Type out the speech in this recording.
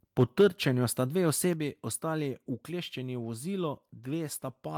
Po trčenju sta dve osebi ostali ukleščeni v vozilu, dve sta padli